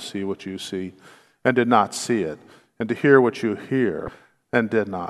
see what you see and did not see it, and to hear what you hear and did not